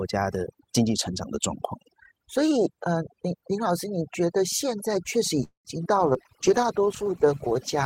家的经济成长的状况。所以，嗯，林林老师，你觉得现在确实已经到了绝大多数的国家，